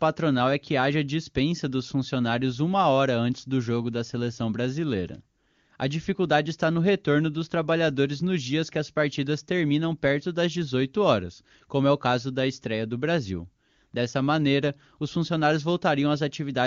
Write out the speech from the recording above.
patronal é que haja dispensa dos funcionários uma hora antes do jogo da seleção brasileira. A dificuldade está no retorno dos trabalhadores nos dias que as partidas terminam perto das 18 horas, como é o caso da estreia do Brasil. Dessa maneira, os funcionários voltariam às atividades